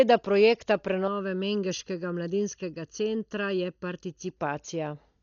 projekta prenove mengeškega mladinskega centra je participacija.